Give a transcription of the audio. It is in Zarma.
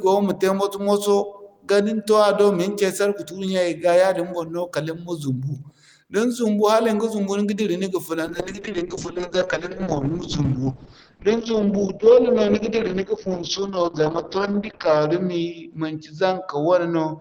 go ma te moso-moso ga din to a do min cay sarku tuuri ɲya ɲyay ga yaadin boŋ no kala ni ma zumbu. Din zumbu hala ni ga zumbu ni ga dira ni ga fulanzam ni ga dira ni ga fulanzam kala nga mo ni ma zumbu. Din zumbu dole no ni ga dira ni ga funsu no zama tondi kaarumi, manci zaŋka wane no